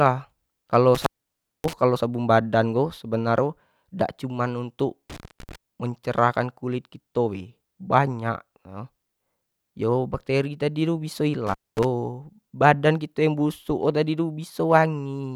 lah kalo sabun badan ko sebnar nyo dak cuman untuk mecerahkan kulit kito bae banyak nyo yo baktri tadi biso hilang jugo, badan kito yang busuk tadi tu biso wangi.